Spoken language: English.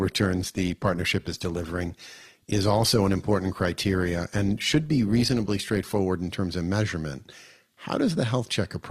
returns the partnership is delivering is also an important criteria and should be reasonably straightforward in terms of measurement. How does the health check